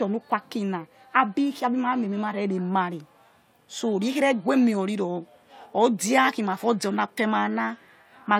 ukwu- aki na̠ abi khia abi ma̠ mi emi ma̠ re ri̠ emare so rikhera gue mio ri̠ ro̠r odia khi ma̠ for oni afemai na̠ ma